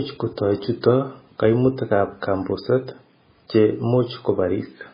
kotoi chuto kaimutikab kambuset che much kobaris.